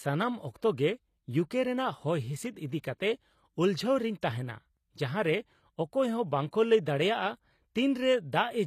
ᱥᱟᱱᱟᱢ ᱚᱠᱛᱚ ᱜᱮ ᱤᱭᱩᱠᱮ ᱨᱮᱭᱟᱜ ᱦᱚᱭᱦᱤᱥᱤᱫ ᱤᱫᱤ ᱠᱟᱛᱮ ᱩᱞᱡᱷᱟᱹᱣ ᱨᱮᱧ ᱛᱟᱦᱮᱱᱟ, ᱡᱟᱦᱟᱨᱮ ᱚᱠᱚᱭ ᱦᱚᱸ ᱵᱟᱝᱠᱚ ᱞᱟᱹᱭ ᱫᱟᱲᱮᱭᱟᱜᱼᱟ ᱛᱤᱱᱨᱮ ᱫᱟᱜᱼᱮ